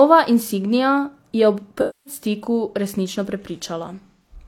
Nova insignia je ob stiku resnično prepričala.